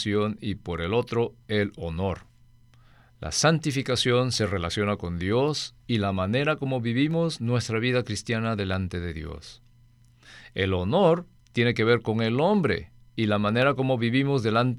y por el otro el honor. La santificación se relaciona con Dios y la manera como vivimos nuestra vida cristiana delante de Dios. El honor tiene que ver con el hombre y la manera como vivimos delante